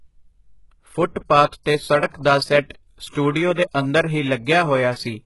Footpath ਤੇ ਸੜਕ ਦਾ ਸੈੱਟ ਸਟੂਡੀਓ ਦੇ ਅੰਦਰ ਹੀ ਲਗਿਆ ਹੋਇਆ ਸੀ.